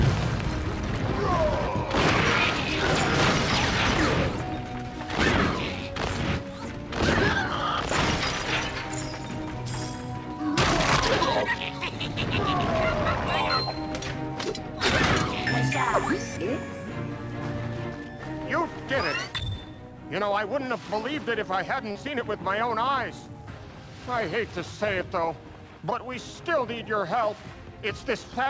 You know, I wouldn't have believed it if I hadn't seen it with my own eyes. I hate to say it, though, but we still need your help. It's this